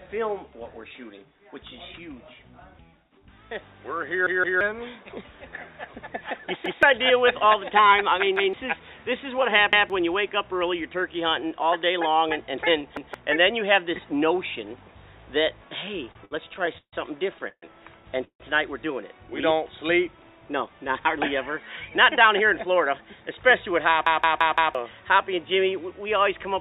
film what we're shooting, which is huge. we're here again. you see what I deal with all the time. I mean, this is this is what happens when you wake up early. You're turkey hunting all day long, and, and then and then you have this notion that hey, let's try something different. And tonight we're doing it. We, we don't sleep. No, not hardly ever. not down here in Florida, especially with Hoppy and everybody. Oh. Hoppy and Jimmy, we always come up